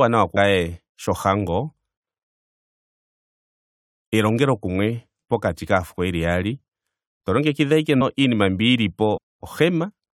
oshaanawa kungame shohango. elongelokumwe pokati kaafuko yeli yaali. to longekidha ashike mbyono. iinima mbi yili po ohema.